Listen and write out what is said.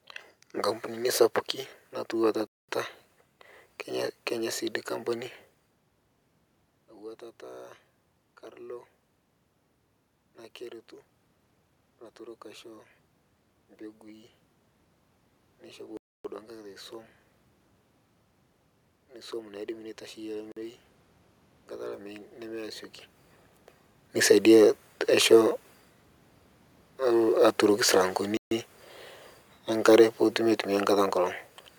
Nkapunini sapuki atua tata Kenya seed company atua tata karlo naa kertu laturok aisho mbegui neisho abaki duake nkae kata suom, suom naidim netasheye lamei nkata lamei nemeyee asioki nesadiaa aisho aturoki silangoni enkare putumi atumia nkata enkolog